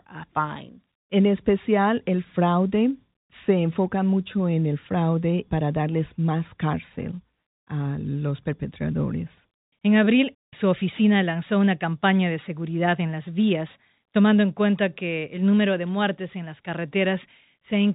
uh, fines. En especial, el fraude se enfoca mucho en el fraude para darles más cárcel a los perpetradores. En abril, su oficina lanzó una campaña de seguridad en las vías, tomando en cuenta que el número de muertes en las carreteras se ha